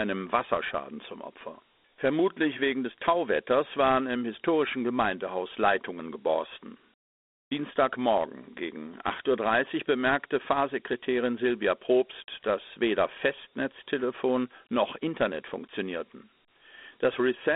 einem Wasserschaden zum Opfer. Vermutlich wegen des Tauwetters waren im historischen Gemeindehaus Leitungen geborsten. Dienstagmorgen gegen 8.30 Uhr bemerkte Fahrsekretärin Silvia Probst, dass weder Festnetztelefon noch Internet funktionierten. Das Reset